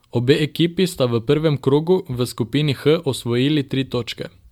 Obe ekipi sta v prvem krogu v skupini H osvojili tri točke.